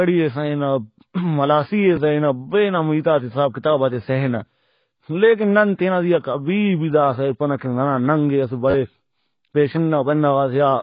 ئے سہینہ ملاسی ئے سہینہ پین ہم ہیتاتے حساب کتاباتے سہینہ لیکن نن تینا زیہا کبھی بھی دا سہیپنہ کہ ننا ننگ ئے اسو بریر پیشن نا بندغس یا